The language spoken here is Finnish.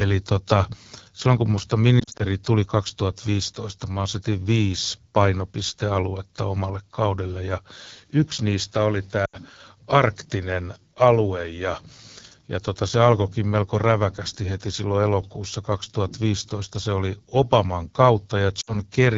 eli tota, silloin kun musta ministeri tuli 2015, mä asetin viisi painopistealuetta omalle kaudelle ja yksi niistä oli tämä arktinen alue ja ja tota, se alkoikin melko räväkästi heti silloin elokuussa 2015. Se oli Obaman kautta ja John Kerry